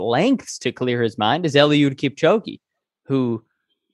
lengths to clear his mind is Eliud Kipchoge, who